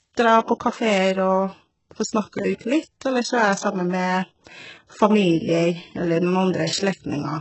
Dra på kafeer og få snakka ut litt, ellers så er jeg sammen med familier eller noen andre slektninger.